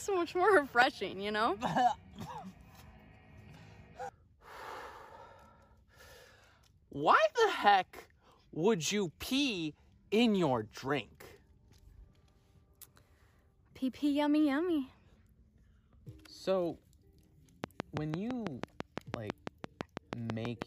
so much more refreshing, you know? why the heck would you pee in your drink? Pee pee yummy yummy. So when you like make